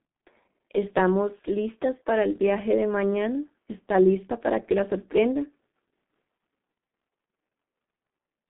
¿estamos listas para el viaje de mañana? ¿Está lista para que la sorprenda?